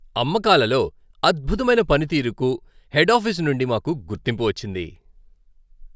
అమ్మకాలలో అద్భుతమైన పనితీరుకు head office నుండి మాకు గుర్తింపు వచ్చింది.